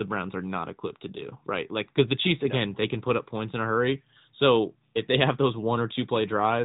the Browns are not equipped to do, right? Like because the Chiefs again, no. they can put up points in a hurry. So if they have those one or two play drives,